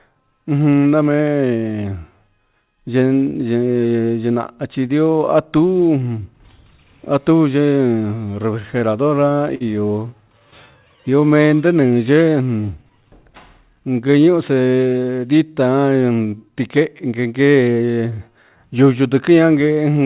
na mee yee yee nahan chi ndioo a tuu a tu yee refrigerar iyo iyo mente nde yee guiose ndita tiguee yutun tundiha guee